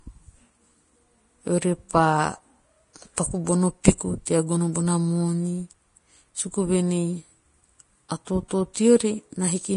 ore pa paku bono vahara beiko teori. ge eori pa kaveru ore pa paku bono piku tea gono bono moni. suku voen ei. a totoo teori na hiki